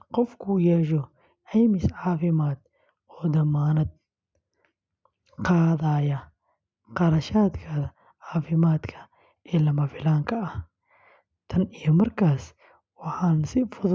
qofku yeesho caymis caafimaad oo damaanad qaadaya kharashaadka caafimaad ee lama filaanka ah. Tan iyo markaas, waxaan si fudud